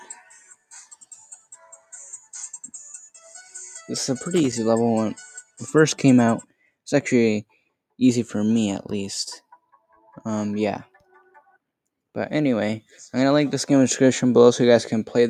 This is a pretty easy level. When it first came out, it's actually easy for me at least. Um, yeah. But anyway, I'm going to link this game in the description below so you guys can play